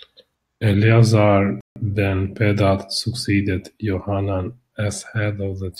Eleazar ben Pedat succeeded Yohanan as head of the